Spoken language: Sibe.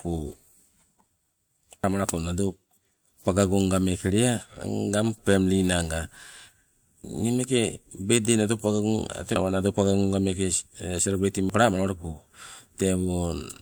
kalamalako nado pagagonga meeke lea ngang femli nanga, nii meeke menabasto nii nado pagagonga selebreiting kalamalawaluko tewo